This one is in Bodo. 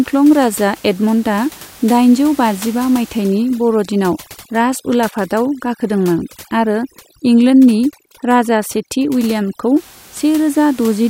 मुंख्लं राजा एडमनडा दाइनजौ बाजिबा माइथायनि बरदिनाव राज उलाफाताव गाखोदोंमोन आरो इंलेन्डनि राजा सेथि उइलियामखौ से रोजा दजिद'